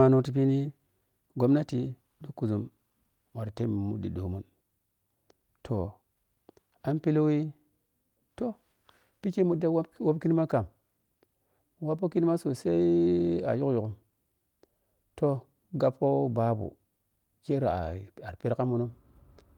ti phini gommati ɗhukuȝum wuttu temmi mhuɗi ɗomun toh amm pɛɛlow toh phikye mu ɗata wow wom khinima kam waaphokhinima sosai, a yhuk yhuk toh ni ghappoh babu kere ara, pherkamun eh